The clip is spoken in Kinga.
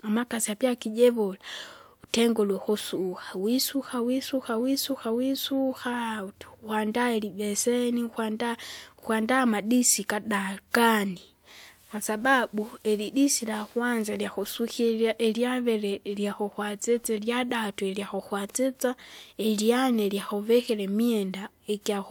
amakasi apya kijevule, utengure ukusuka, wisuka wisuka wisuka wisuka, uti kwandaa ilibeseni ukwandaa, ukwandaa amadisi gada kani. Kwasababu, ilidisi lakwanza lyakusukirya, ilyaviri lyakukwasisa, ilyadatu ilyakukwatsisya, ilayane lyakuvikira imwenda, ikyakudutira